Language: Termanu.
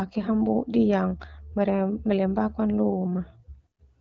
Pake hambodi yang melembabkan lom ma.